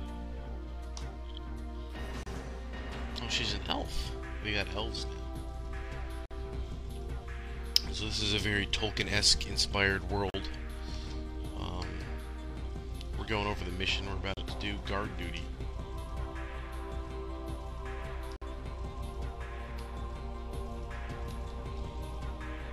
Oh, she's an elf. We got elves now. So this is a very Tolkien-esque inspired world. Um, we're going over the mission we're about to do, guard duty.